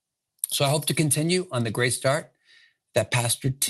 So I hope to continue on the great start that Pastor T